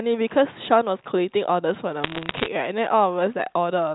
because Shawn was collating on the spot the mooncake [right] then all of us like order a